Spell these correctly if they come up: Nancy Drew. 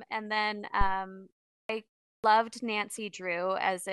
And then um, I loved Nancy Drew as